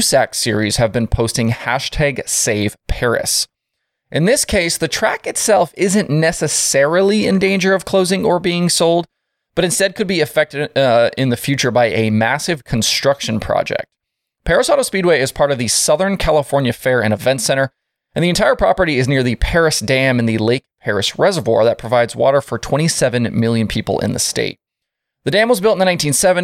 USAC series, have been posting hashtag save Perris. In this case, the track itself isn't necessarily in danger of closing or being sold, but instead could be affected uh, in the future by a massive construction project. Perris Auto Speedway is part of the Southern California Fair and Event Center, and the entire property is near the Perris Dam and the Lake Perris Reservoir that provides water for 27 million people in the state. The dam was built in the 1970s,